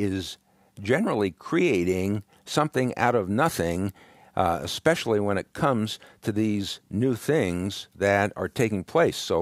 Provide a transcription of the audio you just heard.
is generally creating something out of nothing, uh, especially when it comes to these new things that are taking place. So